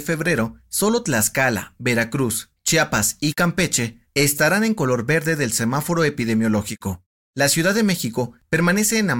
febrero, solo Tlaxcala, Veracruz, Chiapas y Campeche estarán en color verde del semáforo epidemiológico. La Ciudad de México permanece en